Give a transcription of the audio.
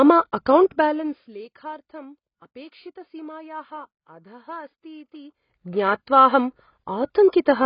मम account balance लेखार्थं अपेक्षितसीमायाः अधः अस्ति इति ज्ञात्वाहम् आतङ्कितः